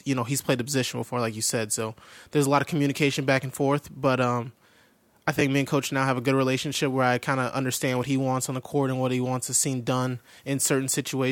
you know he's played the position before, like you said. So there's a lot of communication back and forth. But um, I think me and coach now have a good relationship where I kind of understand what he wants on the court and what he wants to see done in certain situations.